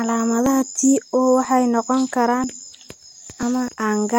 Calaamadaha tracheobronchopathia osteoplastica (TO) waxay noqon karaan kuwo maqan ama aan gaar ahayn.